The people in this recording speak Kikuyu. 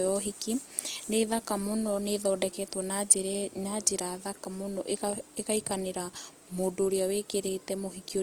ya ũhiki. Nĩthaka mũno, nĩthondeketwo na njĩra njĩra thaka mũno, ikaiganĩra mũndũ ũrĩa wĩkĩrite mũhiki